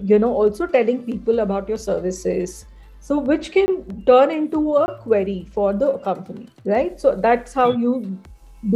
you know also telling people about your services so which can turn into a query for the company right so that's how you